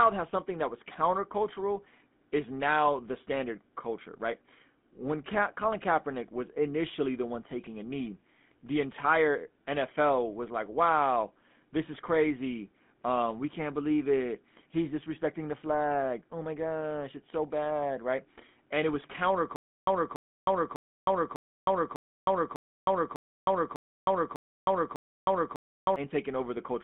how something that was countercultural is now the standard culture, right? when Ka- Colin Kaepernick was initially the one taking a knee, the entire NFL was like, "Wow, this is crazy. Um, we can't believe it. He's disrespecting the flag. Oh my gosh, it's so bad, right?" And it was countercultural. and taken over the cultural